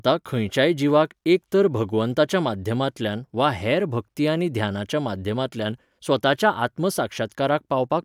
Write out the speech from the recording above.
खंयच्याय जीवाक एक तर भगवंताच्या माध्यमांतल्यान वा हेर भक्ती आनी ध्यानाच्या माध्यमांतल्यान स्वताच्या आत्मसाक्षात्काराक पावपाक